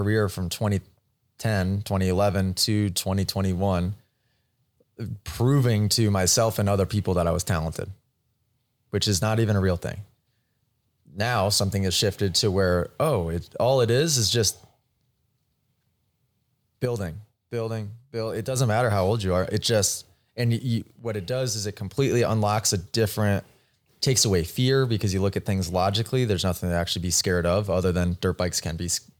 career from 2010, 2011 to 2021 proving to myself and other people that I was talented, which is not even a real thing. Now something has shifted to where, oh, it, all it is is just building, building, build. It doesn't matter how old you are. It just, and you, what it does is it completely unlocks a different, takes away fear because you look at things logically. There's nothing to actually be scared of other than dirt bikes can be